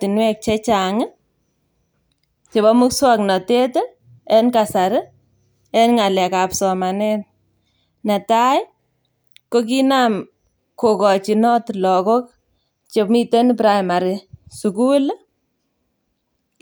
oratinweek chechnag iih chebo muswoknotet iih en kasari en ngaleek ab somaneet , netai koginaam kogochinoot lagook chemiten primary suguul iih